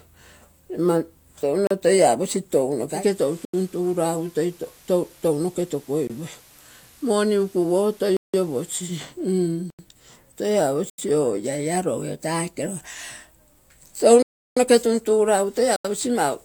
touno toi aposi tounokaike touno tuntuguragu toi tounoke tokoi posi. moni ukuguogo toi oposi, toi aposi oo iaia logio taa aike logio. tounoke tuntuguragu toi aposi mne